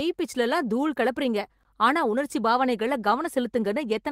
பிட்ச்ல எல்லாம் தூள் கெளப்புறீங்க... ஆனா உணர்ச்சி பாவனைகள்ல கவனம் செலுத்துங்கன்னு எத்தன